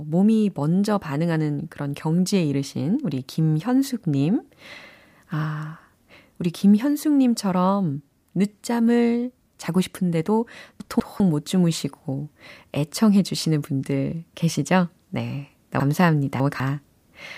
몸이 먼저 반응하는 그런 경지에 이르신 우리 김현숙님. 아, 우리 김현숙님처럼 늦잠을 자고 싶은데도 도통 못 주무시고 애청해주시는 분들 계시죠? 네. 너무 감사합니다.